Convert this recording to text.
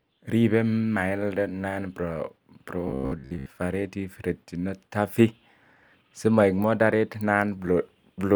ribe mild nonproliferative retinopathy si maek moderate